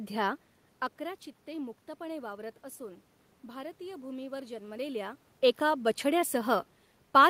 सध्या, अकरा चित्ते मुक्तपणे वावरत असून भारतीय भूमीवर जन्मलेल्या एका बछड्यासह पाच